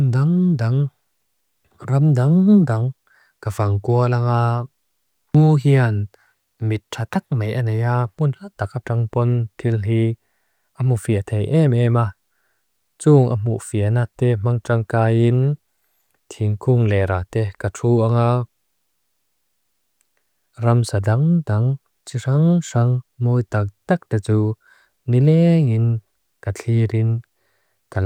Mun dang dang. Ram dang dang. Kafang kua langa. Muu hian mita tak mea nea. Bun a takapjang pon. Tildi. Amu fia te eem eema. Tsoong amu fia na te mangjang kain. Tinkung leera te kacua langa. Ram saa dang dang. Chirang sang mui tak tak taju. Nileengin kathirin.